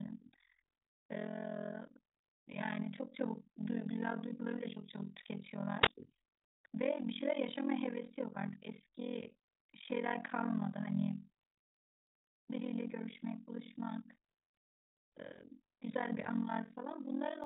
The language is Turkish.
Ee, yani çok çabuk, duy- güzel duyguları bile çok çabuk tüketiyorlar. Ve bir şeyler yaşamaya hevesi yok artık. Eski şeyler kalmadı. Hani biriyle görüşmek, buluşmak, e, güzel bir anılar falan. Bunların